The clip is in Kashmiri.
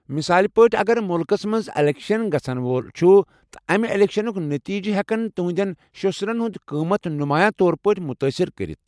مثال پٲٹھۍ، اگر مُلکَس منٛز اِلیکشن گژھَن وول چھُ تہٕ امہِ اِلیکشنٕک نٔتیجِہ ہیکَن تُہنٛدٮ۪ن شسٔرَن ہُنٛد قۭمت نُمایاں طور پٲٹھۍ مُتٲثر کٔرِتھ۔